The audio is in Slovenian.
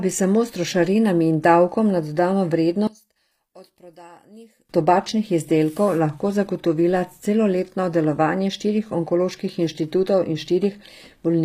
bi samo s trošarinami in davkom na dodano vrednost od prodanih tobačnih izdelkov lahko zagotovila celoletno delovanje štirih onkoloških inštitutov in štirih